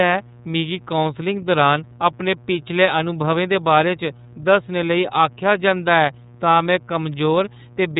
मिगी कौंसलिंग दुरान अपने पिछले अनुभवें दे बारे च दस्सने लेई आखेआ जंदा ऐ तां में कमजोर ते